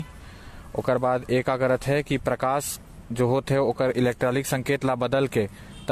ए का करत हे कि जो प्रकाश रहल ओकर इलेक्ट्रॉनिक पद्धति ला बदल के